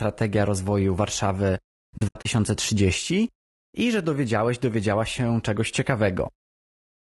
strategia rozwoju Warszawy 2030 i że dowiedziałeś, dowiedziała się czegoś ciekawego.